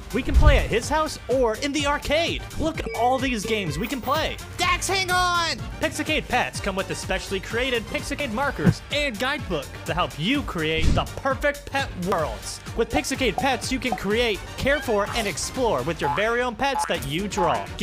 We can play at his house or in the arcade. Look at all these games we can play. Dax, hang on! Pixicade pets come with the specially created Pixicade markers and guidebook to help you create the perfect pet worlds. With Pixicade pets, you can create, care for, and explore with your very own pets that you draw.